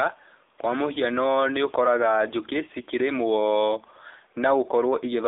Kwa mũhiano nĩ ũkoraga njũkĩ cikĩrĩmwo na gũkorwo